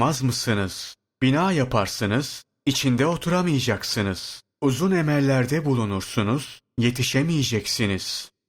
mısınız? Bina yaparsınız, içinde oturamayacaksınız. Uzun emellerde bulunursunuz, yetişemeyeceksiniz.